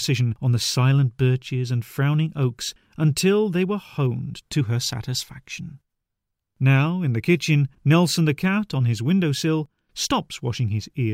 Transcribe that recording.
precision on the silent birches and frowning oaks until they were honed to her satisfaction. Now, in the kitchen, Nelson the cat on his window sill stops washing his